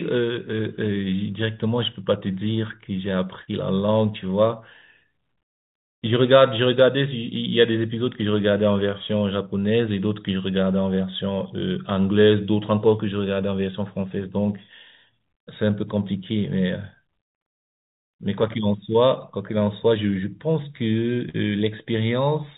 euh, euh, euh, j- directement, je peux pas te dire que j'ai appris la langue, tu vois. Je regarde, je regardais, si, il y a des épisodes que je regardais en version japonaise et d'autres que je regardais en version, euh, anglaise, d'autres encore que je regardais en version française. Donc, C'est un peu compliqué, mais, euh, mais quoi qu'il en soit, quoi qu'il en soit, je, je pense que euh, l'expérience,